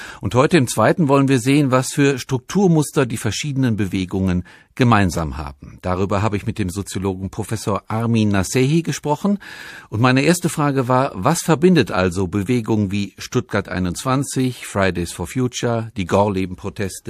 Und heute im zweiten wollen wir sehen, was für Strukturmuster die verschiedenen Bewegungen gemeinsam haben. Darüber habe ich mit dem Soziologen Professor Armin Nasehi gesprochen. Und meine erste Frage war, was verbindet also Bewegungen wie Stuttgart 21, Fridays for Future, die Gorleben-Proteste,